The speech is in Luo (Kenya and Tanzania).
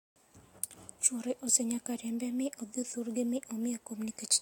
Chuore ose nyaka riembe mi odhi thurgi mi omiye kum nikech